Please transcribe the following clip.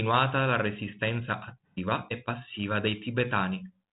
continuata la resistenza attiva e passiva dei tibetani.